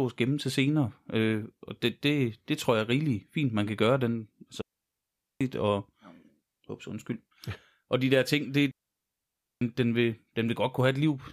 års gemme til senere. Øh, og det, det, det tror jeg er rigeligt fint, man kan gøre den, altså og ups, undskyld. Og de der ting, det, den, den, vil, den vil godt kunne have et liv